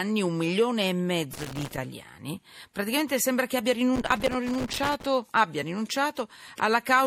anni un milione e mezzo di italiani praticamente sembra che abbia rinun- abbiano rinunciato, abbia rinunciato alla causa